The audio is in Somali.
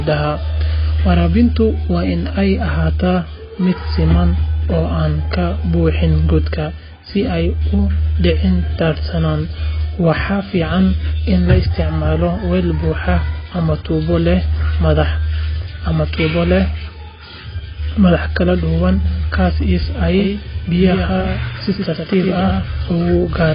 xididdada. Waraabintu waa in ay ahaataa mid siman oo aan la buuxin godadka, si aysan u dhicin daadsanaan. Waxaa fiican in la isticmaalo weel buuxa ama tuubo leh madax kala duwanaan kara si ay biyaha si tartiib ah ugu gaaraan